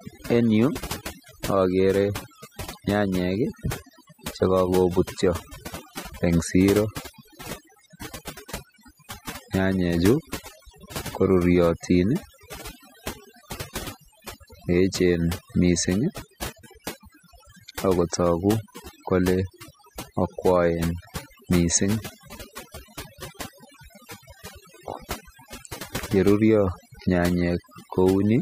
En yu akere nyayek chekakobutyo eng siro. Nyanyechu ko ruryotin, echen mising akotogu kole akwoen mising. Yeruryo nyanyek kouni,